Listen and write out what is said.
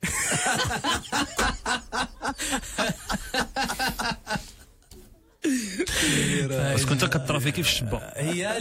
بس كنت كترافيكي في الشبه هي